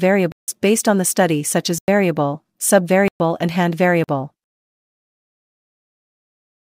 variables based on the study such as variable, subvariable and hand variable.